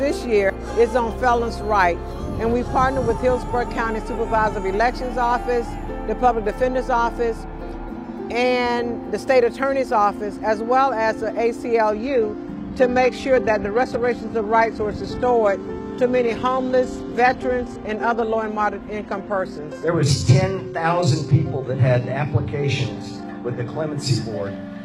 this year is on felons' rights, and we partner with Hillsborough County Supervisor of Elections Office, the Public Defender's Office, and the state attorney's office, as well as the ACLU, to make sure that the restorations of rights were restored to many homeless, veterans, and other low and moderate income persons. There was 10,000 people that had applications with the Clemency Board